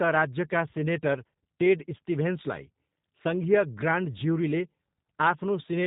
राज्यका senator Ted स्टिभेन्सलाई सङ्घीय ग्रान्ड ज्युरीले आफ्नो सिनेट